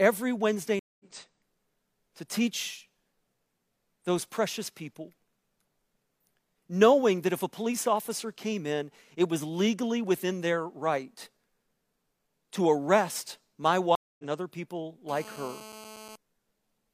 every Wednesday night to teach those precious people, knowing that if a police officer came in, it was legally within their right to arrest my wife and other people like her,